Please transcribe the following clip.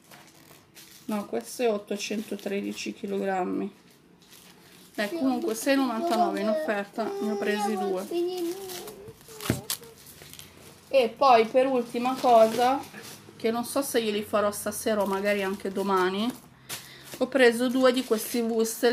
no questo è 813 kg eh, comunque 6,99 in offerta ne ho presi due e poi per ultima cosa che non so se glieli farò stasera o magari anche domani ho preso due di questi whistle